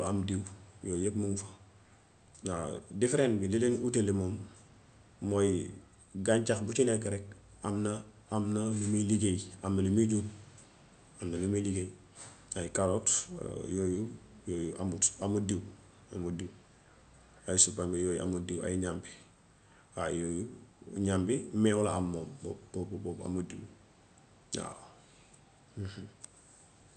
am diw. Yooy yépp muŋ fa. Waaw different bi, li leen uutale moom mooy gàncax bu ci nekk rekk am na am na lu muy liggéey. Am na lu muy jur, am na lu muy liggéey, ay karoot yooyu amut, amut diw amut diw, ay suppome yooyu amut diw, ay ñàmbi waaw yooyu. Ñàmbi meew la am moom boobu amut diw waaw.